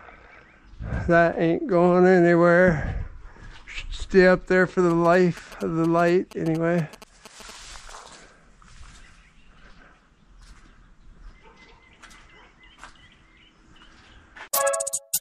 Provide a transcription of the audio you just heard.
That ain't going anywhere. Should stay up there for the life of the light anyway.